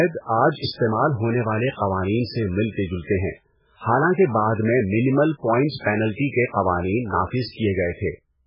آج استعمال ہونے والے قوانین سے ملتے جلتے ہیں، حالانکہ بعد میں منمل پوائنٹ پینلٹی کے قوانین نافذ کیے گئے تھے۔